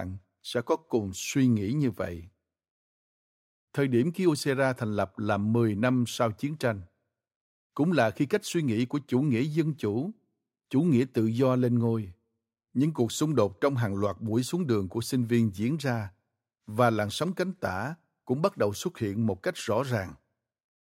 sẽ có cùng suy nghĩ như vậy Thời điểm Kyocera thành lập là 10 năm sau chiến tranh. Cũng là khi cách suy nghĩ của chủ nghĩa dân chủ, chủ nghĩa tự do lên ngôi. Những cuộc xung đột trong hàng loạt buổi xuống đường của sinh viên diễn ra và làn sóng cánh tả cũng bắt đầu xuất hiện một cách rõ ràng.